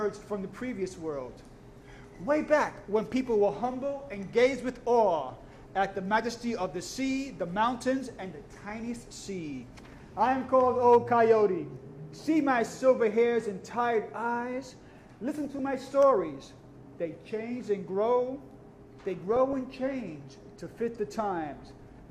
from the previous world. Way back when people were humble and gazed with awe at the majesty of the sea, the mountains, and the tiniest seed. I am called Old Coyote. See my silver hairs and tired eyes. Listen to my stories. They change and grow. They grow and change to fit the times.